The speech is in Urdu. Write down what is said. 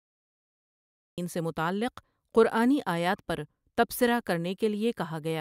سے متعلق قرآنی آیات پر تبصرہ کرنے کے لیے کہا گیا